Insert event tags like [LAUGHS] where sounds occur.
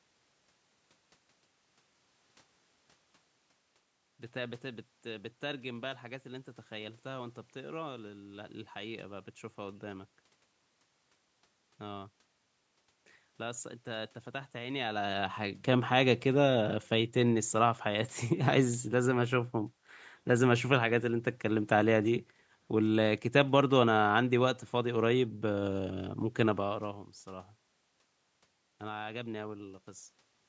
بت... بت... بت... بتترجم بقى الحاجات اللي انت تخيلتها وانت بتقرا لل... للحقيقه بقى بتشوفها قدامك اه لا أص... انت انت فتحت عيني على ح... كام حاجه كده فايتني الصراحه في حياتي [LAUGHS] عايز لازم اشوفهم لازم اشوف الحاجات اللي انت اتكلمت عليها دي والكتاب برضو انا عندي وقت فاضي قريب آه، ممكن ابقى اقراهم الصراحه انا عجبني اوي القصه